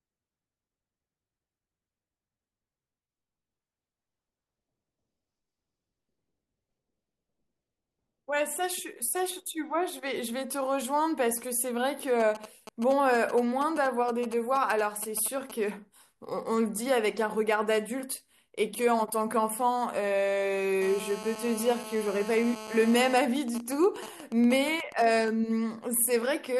Ouais, ça, je, suis- ça je- tu vois, je vais, je vais te rejoindre parce que c'est vrai que, bon, euh, au moins d'avoir des devoirs, alors c'est sûr que on, on le dit avec un regard d'adulte et que en tant qu'enfant, euh, je peux te dire que j'aurais pas eu le même avis du tout, mais euh, c'est vrai que